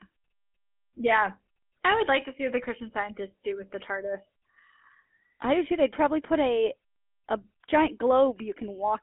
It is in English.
yeah. I would like to see what the Christian scientists do with the TARDIS. I do too. They'd probably put a a giant globe you can walk